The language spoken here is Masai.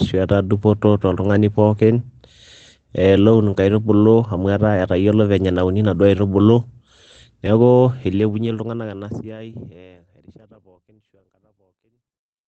ashu etaa dupoto toltung'ani pookin loun nkaitubulu amu etaa etayiolo venye nauni inaduo aitubulu. Neeku ilepunye iltung'anak ena siai ee erishata pookin ashu enkata pookin,